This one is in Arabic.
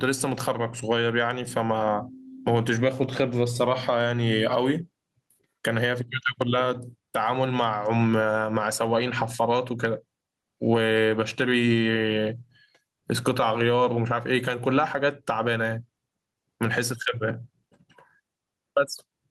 لسه متخرج صغير يعني فما ما كنتش باخد خبرة الصراحة يعني قوي كان هي فكرتها كلها تعامل مع عم مع سواقين حفارات وكده وبشتري قطع غيار ومش عارف ايه كان كلها حاجات تعبانة يعني من حيث الخبرة يعني. بس